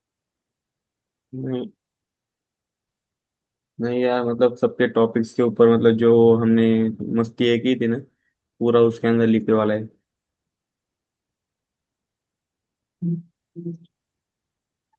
नहीं नहीं यार मतलब सबके टॉपिक्स के ऊपर मतलब जो हमने मस्ती है की थी ना पूरा उसके अंदर लिखने वाला है